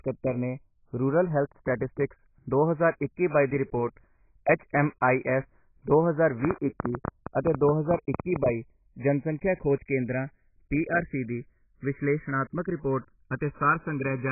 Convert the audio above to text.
ਸਕੱਤਰ ਨੇ rural health statistics ਦੋ ਹਜ਼ਾਰ ਇੱਕੀ ਬਾਈ ਦੀ ਰਿਪੋਰਟ, ਐੱਚਐੱਮਆਈਐੱਸ ਦੋ ਹਜ਼ਾਰ ਵੀਹ ਇੱਕੀ ਅਤੇ ਦੋ ਹਜ਼ਾਰ ਇੱਕੀ ਬਾਈ ਜਨਸੰਖਿਆ ਖੋਜ ਕੇਂਦਰਾਂ ਪੀਆਰਸੀ ਦੀ ਵਿਸ਼ਲੇਸ਼ਣਾਤਮਕ ਰਿਪੋਰਟ ਅਤੇ ਸਾਰ ਸੰਗ੍ਰਹਿ ਜਾਰੀ